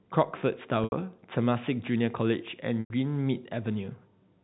Crockfords Tower Temasek Junior College and Greenmead Avenue